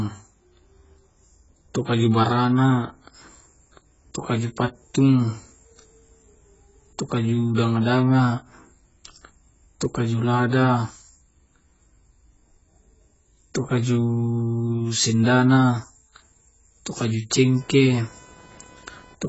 tu kaju barana, tu kaju pattung, tu kaju danga-danga, tu kaju lada, tu kaju sendana, tu kaju cengke, tu